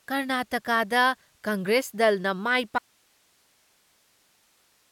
ꯀꯔꯅꯇꯀꯗ ꯀꯪꯒ꯭ꯔꯦꯁ ꯗꯜꯅ ꯃꯥꯏꯄꯥꯛꯀꯅꯤ